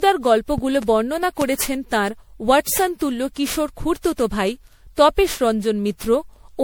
গল্পগুলো বর্ণনা করেছেন তাঁর ওয়াট্‌সনতুল্য কিশোর খুড়তুতো ভাই তপেশ রঞ্জন মিত্র,